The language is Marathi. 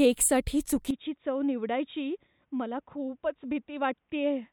केकसाठी चुकीची चव निवडायची मला खूपच भीती वाटतेय.